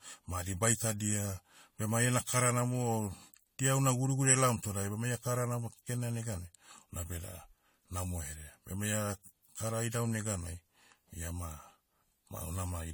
madi baitadia. Bema iena kara namo, dia una guriguri elaom toda bema ia kara namo keken na neganai, unabeda, namo herea. Bema ia, kara idau neganai, iama, ma una ma